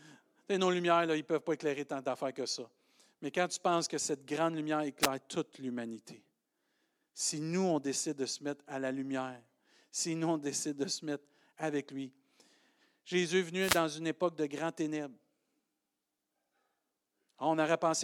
Et nos lumières, là, ils ne peuvent pas éclairer tant d'affaires que ça. Mais quand tu penses que cette grande lumière éclaire toute l'humanité, si nous, on décide de se mettre à la lumière, si nous, on décide de se mettre avec lui, Jésus est venu dans une époque de grand ténèbres. On aurait pensé